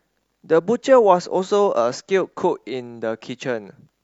the butcher was also a skilled cook in the kitchen